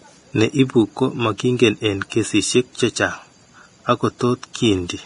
Ne ibu ko making'en eng' kesisiek chechang', akot tot kiinti.